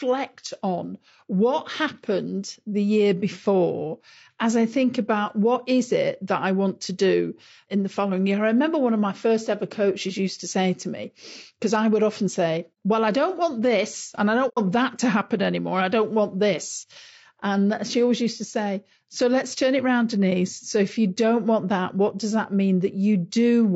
reflect on what happened the year before as I think about what is it that I want to do in the following year. I remember one of my first ever coaches used to say to me, because I would often say, Well, I don't want this and I don't want that to happen anymore. I don't want this. And she always used to say, So let's turn it round, Denise. So if you don't want that, what does that mean that you do